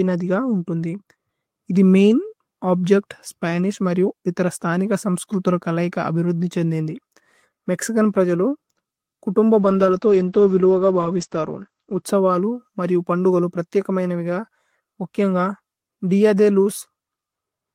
നദിഗ ഉന്തുന്ദി। ഇദി main object Spanish മര്യു വിതരസ്തനിക സമ്സ്ക്രുതുല കലയിക അബിരുദ്നിഛേന്ദേന്ദി। മേക്സിചന് പ്രജലു കുതുമ്ബ ബന്ധലതോ ഏന്ഥോ। വിലുവഗ ഭവിസ്തരു ഉത്സവലു മര്യു പന്ദുഗലു। പ്രത്യകമയനവിഗ ദിഅ ദേ ലുജ്